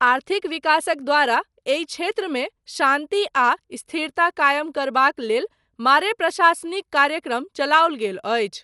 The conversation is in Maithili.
आर्थिक विकासक द्वारा एहि क्षेत्रमे शान्ति आ स्थिरता कायम करबाक लेल मारे प्रशासनिक कार्यक्रम चलाओल गेल अछि।